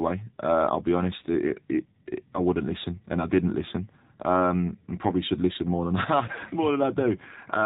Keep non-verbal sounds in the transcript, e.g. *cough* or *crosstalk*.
anyway. Uh, I'll be honest. It, I wouldn't listen, and I didn't listen um, and probably should listen more than *laughs* I, more than I do.